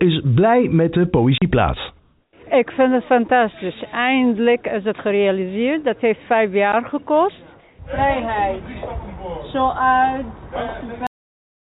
is blij met de poëzieplaats. Ik vind het fantastisch. Eindelijk is het gerealiseerd. Dat heeft vijf jaar gekost. Vrijheid. Zo uit als de